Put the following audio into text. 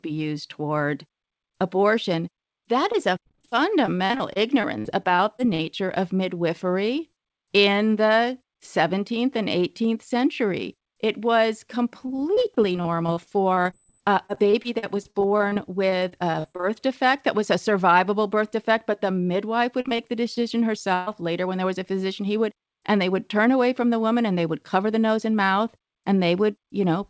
be used toward abortion? That is a fundamental ignorance about the nature of midwifery in the 17th and 18th century. It was completely normal for uh, a baby that was born with a birth defect that was a survivable birth defect, but the midwife would make the decision herself. Later, when there was a physician, he would, and they would turn away from the woman and they would cover the nose and mouth and they would, you know,